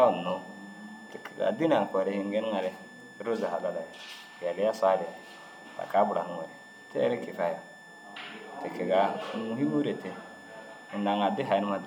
u hinnoo. Ti kegaa dînaa koore ini geeniŋare rôza halala ye yaliya saaliya ye ta kaa bura nuŋoore teere kifaaya. Te kegaa ini muhimuure te unnu aŋ addi haya numa